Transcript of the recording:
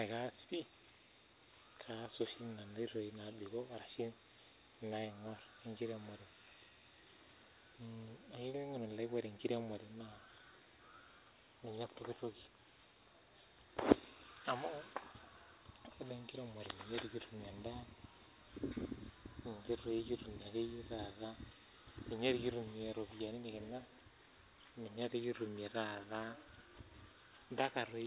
ekaas pii kaas oshi nanu aing'or enkiremore olainining'oni lai ore enkiremore naa ninye pokitoki amu ore enkiremore ninye kitumie endaa ninyee kitumiai ropiani nikimir ninye kitumia taata